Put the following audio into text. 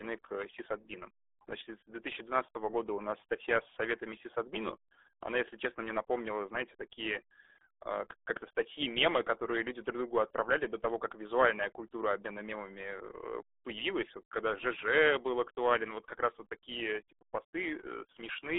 к сисадминам. Значит, с 2012 года у нас статья с советами сисадмину. Она, если честно, мне напомнила, знаете, такие э, как-то статьи, мемы, которые люди друг другу отправляли до того, как визуальная культура обмена мемами э, появилась. Вот когда ЖЖ был актуален, вот как раз вот такие типа посты э,